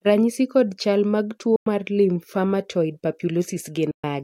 ranyisi kod chal mag tuo mar lymphomatoid papulosis gin mage?